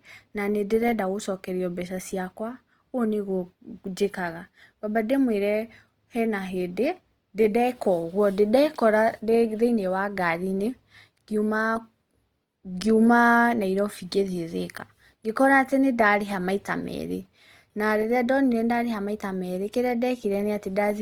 na nĩndĩrenda gũcokerio mbeca ciakwa, ũũ nĩguo njĩkaga. Ngwamba ndĩmwĩre, hena hĩndĩ ndĩndeka ũguo. Ndĩndekora ndĩthĩinĩ wa ngari-inĩ, ngiuma Nairobi ngĩthiĩ Thĩka. Ngĩkora atĩ nĩndarĩha maita merĩ, na rĩrĩa ndonire nĩndarĩha maita merĩ, kĩrĩa ndekire nĩatĩ ndathire